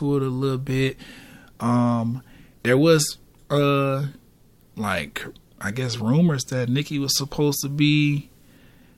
to it a little bit. Um, there was uh, like I guess rumors that Nikki was supposed to be